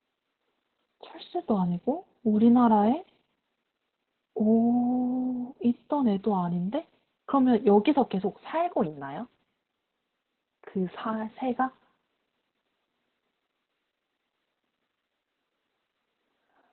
철새도 아니고, 우리나라에 오, 있던 애도 아닌데? 그러면 여기서 계속 살고 있나요? 그 사, 새가?